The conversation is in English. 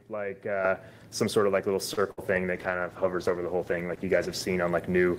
like uh, some sort of like little circle thing that kind of hovers over the whole thing, like you guys have seen on like new